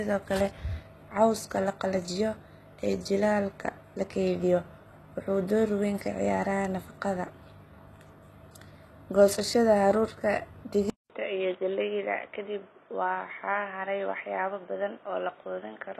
sidoo kale cawska la qalajiyo ee jiilaalka loo keydiyo wuxuu door weyn ka ciyaaraa nafaqada. Goosashada haruurka, digirta iyo galleyda ka dib waxaa haray waxyaabo badan oo la quudin karo